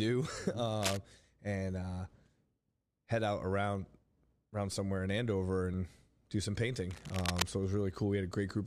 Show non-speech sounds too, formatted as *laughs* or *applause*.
do, uh, *laughs* and uh, head out around around somewhere in Andover and do some painting. Um, so it was really cool. We had a great group